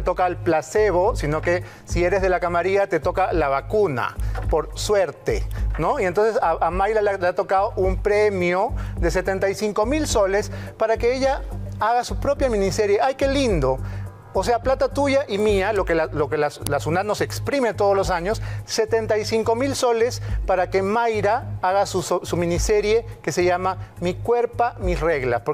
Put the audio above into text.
toca el placebo, sino que si eres de la camarilla te toca la vacuna, por suerte, ¿no? Y entonces a, a le, le ha tocado un premio de 75 mil soles para que ella haga su propia miniserie. ¡Ay, qué lindo! O sea, plata tuya y mía, lo que la, lo nos exprime todos los años, 75 mil soles para que Mayra haga su, miniserie que se llama Mi Cuerpa, mis reglas, porque